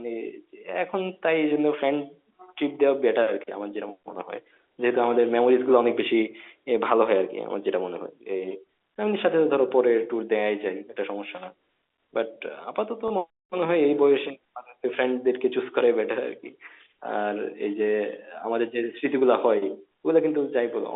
মানে এখন তাই এই জন্য ফ্রেন্ড ট্রিপ দেওয়া বেটার আর কি আমার যেটা মনে হয় যেহেতু আমাদের মেমোরিজ গুলো অনেক বেশি এ, ভালো হয় আর কি আমার যেটা মনে হয় ফ্যামিলির সাথে তো ধরো পরে ট্যুর দেয়াই যায় এটা সমস্যা না বাট আপাতত মনে হয় এই বয়সে ফ্রেন্ডদেরকে চুজ করাই বেটার আর কি আর এই যে আমাদের যে স্মৃতিগুলো হয় ওগুলা কিন্তু যাই বলো